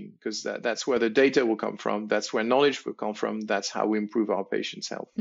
because that, that's where the data will come from. That's where knowledge will come from. That's how we improve our patients' health.